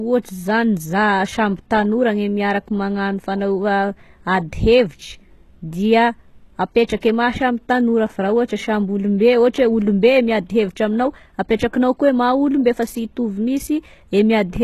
ohatry zany za samby tanora gny miaraky magnano fanao a- ady hevitry, dia apetrake mahasamby tanora, fa raha ohatry samy olom-be ohatry hoe olom-be miady hevitra aminao, apetrakinao koa hoe maha olom-be fa sy hitovy mihisy e miady